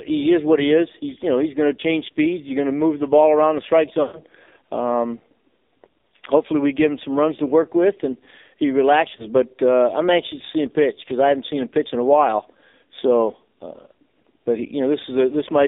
he is what he is. He's you know he's going to change speeds. He's going to move the ball around the strike zone. Um, hopefully, we give him some runs to work with, and he relaxes. But uh, I'm anxious to see him pitch because I haven't seen him pitch in a while. So, uh, but he, you know, this is a this might